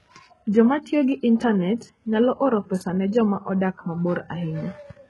Joma tiyo gi intanet nyalo oro pesa ne joma odak mabor ahinya.